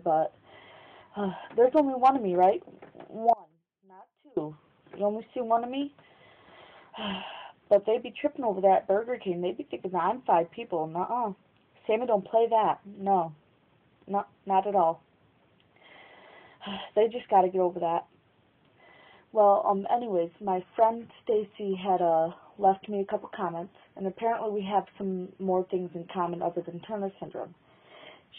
but uh, there's only one of me, right? One, two. You only see one of me? but they would be tripping over that Burger King. They would be thinking that I'm five people. Nuh-uh. Sammy don't play that. No. Not, not at all. they just got to get over that. Well, um, anyways, my friend Stacy had a left me a couple comments, and apparently we have some more things in common other than Turner syndrome.